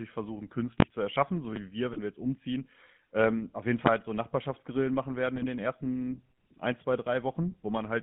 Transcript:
versuchen, künstlich zu erschaffen, so wie wir, wenn wir jetzt umziehen. Ähm, auf jeden Fall halt so Nachbarschaftsgrillen machen werden in den ersten ein, zwei, drei Wochen, wo man halt